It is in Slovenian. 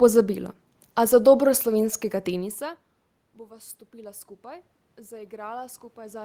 pozabilo, a za dobro slovenskega tenisa bova stopila skupaj, zaigrala skupaj za